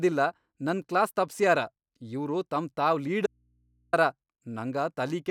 ಕೇಳದಿಲ್ಲಾ ನನ್ ಕ್ಲಾಸ್ ತಪ್ಸ್ಯಾರ ಇವ್ರು ತಮ್ ತಾವ್ ಲೀಡರ್ ನಂಗ ತಲಿ